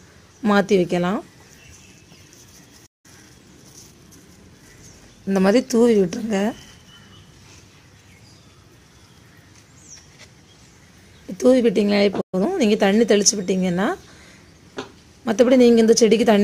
மாற்றி வைக்கலாம் இந்த மாதிரி தூவி விட்டுருங்க தூவி விட்டிங்களே போதும் நீங்கள் தண்ணி தெளித்து விட்டிங்கன்னா மற்றபடி நீங்கள் இந்த செடிக்கு தண்ணி